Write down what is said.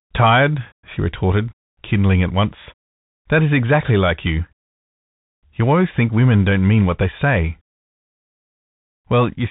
Tired? she retorted, kindling at once. That is exactly like you. You always think women don't mean what they say. Well, you